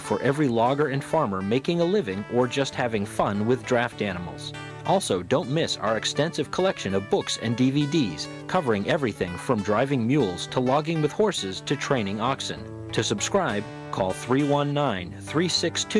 for every logger and farmer making a living or just having fun with draft animals. Also, don't miss our extensive collection of books and DVDs covering everything from driving mules to logging with horses to training oxen. To subscribe, call 319 362